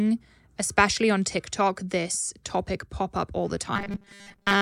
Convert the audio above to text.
especially on TikTok, this topic pop up all the time.